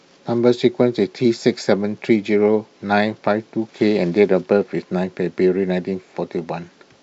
Number Sequence is T six seven three zero nine five two K and date of birth is ninth February nineteen forty one